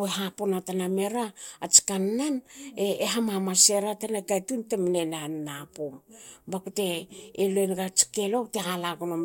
eha pona tna mera ats kannan e eha ma masera tana katun temne nan na pum. bakute luenagats keliou bte hala gno